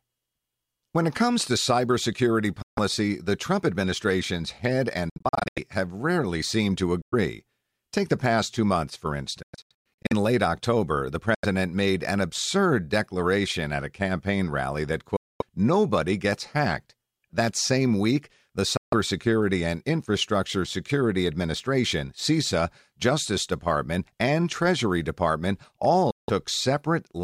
When it comes to cybersecurity policy, the Trump administration's head and body have rarely seemed to agree. Take the past two months, for instance. In late October, the president made an absurd declaration at a campaign rally that, quote, nobody gets hacked. That same week, the Cybersecurity and Infrastructure Security Administration, CISA, Justice Department, and Treasury Department all took separate